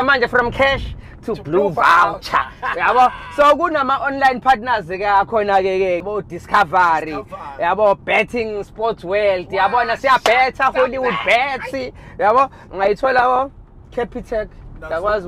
manje from cash to, to blue voucher yabo so kunama online partners ke akhona ke ke bo discovery yabo betting sports world yabona siyabetha hollywood bets yabo ngayithola wo capitec yakwazi